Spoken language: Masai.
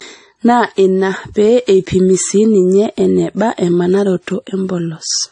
Naa ina pee eipimi sii ninye eneba emanaroto empolos.